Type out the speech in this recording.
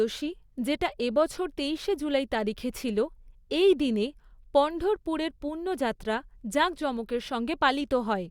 একাদশী, যেটা এবছর তেইশে জুলাই তারিখে ছিল, এই দিনে পণ্ঢরপুরের পুণ্যযাত্রা জাঁকজমকের সঙ্গে পালিত হয়।